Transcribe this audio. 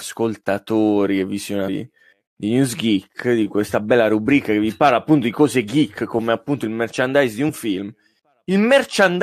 ascoltatori e visionatori di News Geek, di questa bella rubrica che vi parla appunto di cose geek come appunto il merchandise di un film, il merchandise